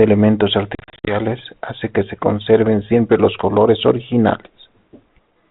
elementos artificiales hace que se conserven siempre los colores originales.